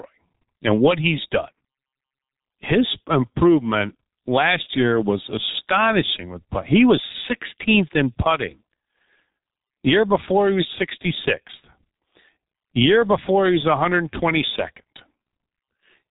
and what he's done, his improvement last year was astonishing with putt. He was 16th in putting. Year before he was 66th. Year before he was 122nd.